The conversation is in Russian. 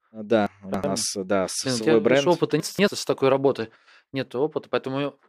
А, да, у нас, да, Блин, свой у бренд. опыта нет с, с такой работы, нет опыта, поэтому